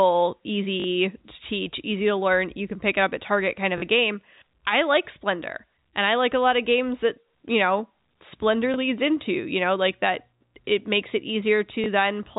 level, easy to teach, easy to learn. You can pick it up at Target kind of a game. I like Splendor, and I like a lot of games that you know Splendor leads into. You know, like that it makes it easier to then